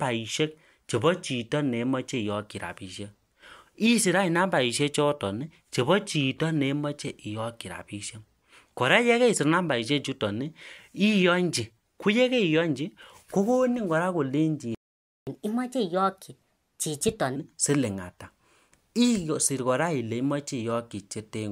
nambarinik chotok atya iyonjii atya indee ile imeche itokji ata atya indee